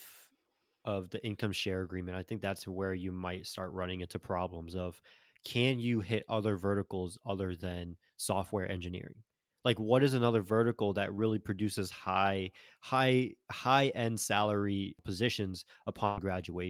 of the income share agreement i think that's where you might start running into problems of can you hit other verticals other than software engineering like what is another vertical that really produces high high high end salary positions upon graduation